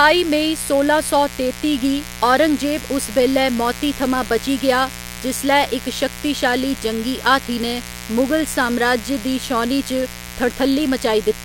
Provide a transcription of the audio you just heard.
ठाई मई सोला सौ तेत्ती गी, औरंगजेब उस बेल्लै मौती थमां बची गेआ जिसलै इक शक्तिशाली जंगी हाथी ने मुगल साम्राज्य दी छौनी च थड़थल्ली मचाई दित्ती।